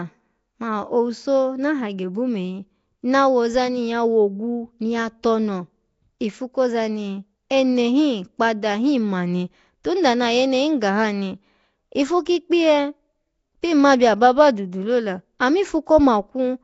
owuso na hagye bumeyi, na woza ni nyya wogon ni ya tono ifu koza ni ene hon kpada hin ma ni, tunda nayene hin gaha ni ifu kikpiye pin ma bya baba dudu lo la amma ifu komaku,